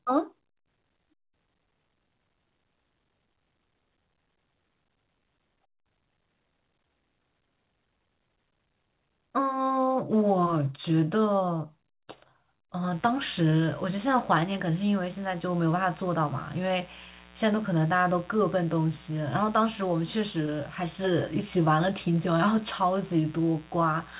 啊？嗯，我觉得，嗯，当时我觉得现在怀念，可能是因为现在就没有办法做到嘛，因为现在都可能大家都各奔东西。然后当时我们确实还是一起玩了挺久，然后超级多瓜。我们